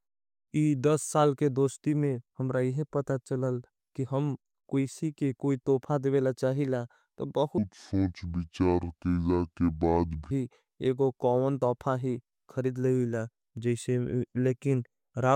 इस साल के दोष्टी में हमरा इहे पता चलल कि। हम कोई सी के कोई तोफा देवेला चाहिला तो। बहुत सोंच बिचार केला के बाद भी एगो कौवन। तोफा ही खरिद लेवेला लेकिन